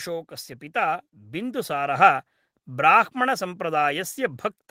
अशोकस्य पिता बिन्दुसारः ब्राह्मणसम्प्रदायस्य भक्तः